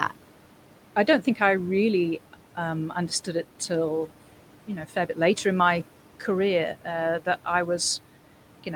that? I don't think I really um, understood it till, you know, a fair bit later in my career uh, that I was, you